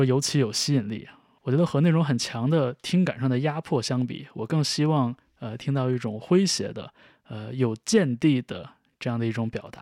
尤其有吸引力。我觉得和那种很强的听感上的压迫相比，我更希望呃听到一种诙谐的、呃有见地的这样的一种表达。